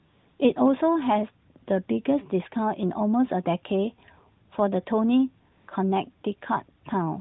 IT also has the biggest discounts in almost A decade for the Tony Connecticut Town